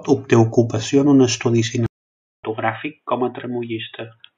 obté ocupació en un estudi cinematogràfic com a tramoista.